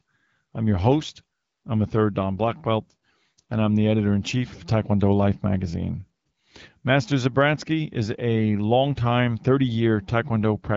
I'm your host. I'm a third Dan Black Belt, and I'm the editor in chief of Taekwondo Life magazine. Master Zabransky is a long-time, 30 year Taekwondo